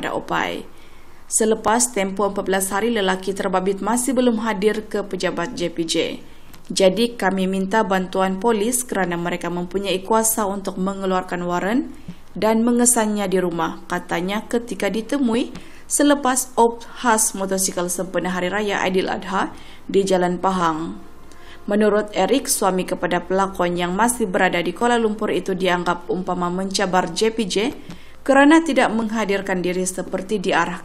OPAI. Selepas tempoh 14 hari lelaki terbabit masih belum hadir ke pejabat JPJ. Jadi kami minta bantuan polis kerana mereka mempunyai kuasa untuk mengeluarkan waran dan mengesannya di rumah, katanya ketika ditemui selepas op khas motosikal sempena Hari Raya Aidil Adha di Jalan Pahang. Menurut Erik, suami kepada pelakon yang masih berada di Kuala Lumpur itu dianggap umpama mencabar JPJ kerana tidak menghadirkan diri seperti diarahkan.